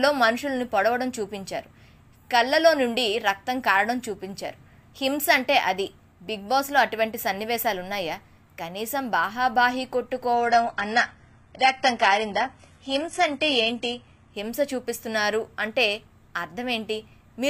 మనుషుల్ని పొడవడం చూపించారు కళ్ళలో నుండి రక్తం కారడం చూపించారు హింస అంటే అది బిగ్ బాస్లో అటువంటి సన్నివేశాలు ఉన్నాయా కనీసం బాహాబాహి కొట్టుకోవడం అన్న రక్తం కారిందా హింస అంటే ఏంటి హింస చూపిస్తున్నారు అంటే అర్థమేంటి మీరు